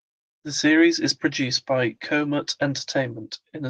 The series is produced by KoMut Entertainment in